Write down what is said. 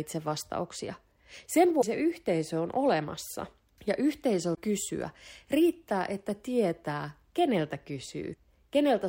itse vastauksia. Sen se yhteisö on olemassa ja yhteisöltä kysyä. Riittää, että tietää, keneltä kysyy keneltä